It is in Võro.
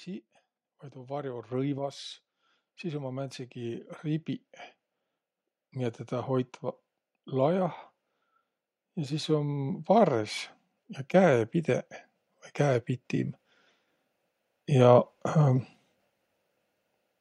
esiq vai tuu var'orõivas, sis ummaq määntsegiq ribiq, miä tedä hoitva lajah. Ja sis um vars ja käepideq vai käepitim. Jaq,